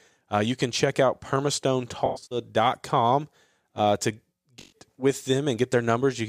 Uh, you can check out permastonetulsa.com uh, to with them and get their numbers, you